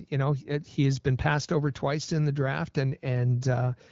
you know, he, he, has been passed over twice in the draft, and and uh,